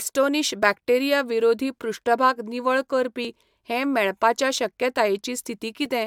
Astonish bacteria विरोधी पृष्ठभाग निवळ करपी हें मेळपाच्या शक्यतायेची स्थिती कितें